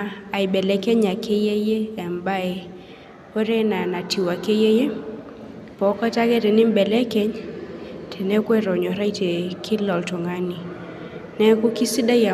aibelekenya embae ore ena enatiu akeyie eneaku etanyorayie kila oltungani neaku kesidai